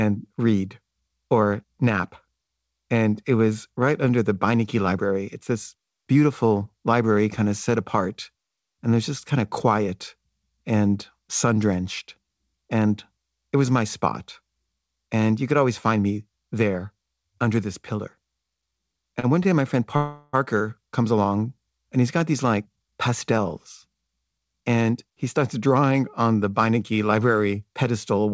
and read or nap. And it was right under the Beinecke Library. It's this beautiful library kind of set apart. And there's just kind of quiet and sun drenched. And it was my spot. And you could always find me there under this pillar. And one day my friend Parker comes along and he's got these like pastels. And he starts drawing on the Beinecke Library pedestal